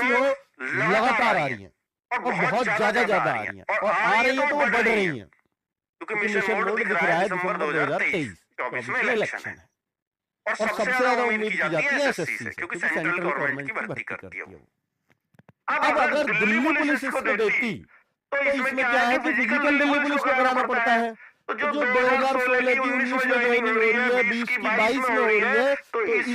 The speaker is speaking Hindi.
हो लगातार आ रही है और बहुत ज्यादा ज्यादा आ रही है और आ रही है तो, तो वो बढ़ रही है क्योंकि मोड दिख रहा है दिसंबर दो हजार तेईस इलेक्शन है और सबसे ज्यादा उम्मीद की जाती है एसएससी क्योंकि सेंट्रल गवर्नमेंट की भर्ती करती है अब अगर दिल्ली पुलिस इसको देती तो, तो इसमें क्या है कि फिजिकल डिलीवरी उसको कराना पड़ता है तो तो जो दो हजार सोलह की उन्नीस में ज्वाइनिंग हो रही है बीस की बाईस में हो रही है तो